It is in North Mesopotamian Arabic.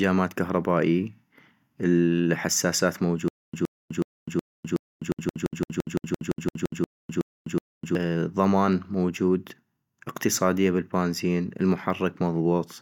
كهربائيي ، الحساسات موجودي، ، ضمان موجود ، اقتصادية بالبانزين ، المحرك مضبوط